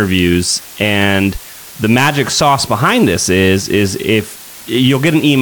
interviews and the magic sauce behind this is is if you'll get an